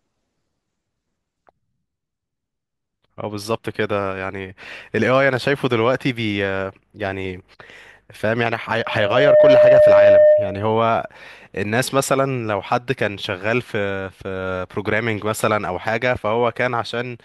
اه بالظبط كده يعني ال AI أنا شايفه دلوقتي بي آه، يعني فاهم يعني هي- هيغير كل حاجة في العالم يعني هو الناس مثلا لو حد كان شغال في في بروجرامينج مثلا او حاجه فهو كان عشان